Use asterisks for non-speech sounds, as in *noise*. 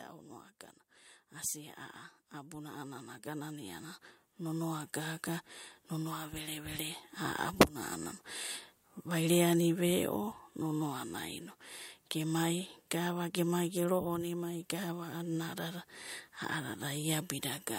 no agana asia abuna a'anana aganania nonoagaga nonoa vere *hesitation* vere a'a abuna a'anana, vaireani ve'o nonoa'naino gemai, gava, gema ge ro'onimai. gava a'adina iabida